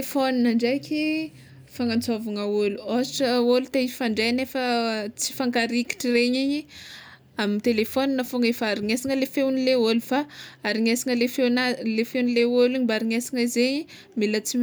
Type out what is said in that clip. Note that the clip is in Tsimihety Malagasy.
Telefôna ndraiky fagnantsôvana ôlo, ôhatra ôlo te hifandray nefza tsy mifankarikitry regny, amy telefôna fôgna hifarignesana le feonle ôlo fa hareignesana le feonazy, le feonle ôlo mba harignesana zegny mila tsy